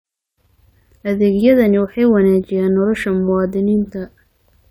Adeegyadani waxay wanaajiyaan nolosha muwaadiniinta.